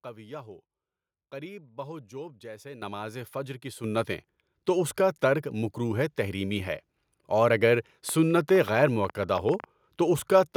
قویہ ہو، قریب بہ وجوب جیسے نماز فجر کی سنتیں تو اس کا ترک مکروہِ تحریمی ہے اور اگر سنتِ غیر مؤکدہ ہو تو اس کا